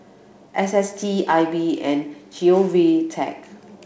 S S T I B and G O V Tech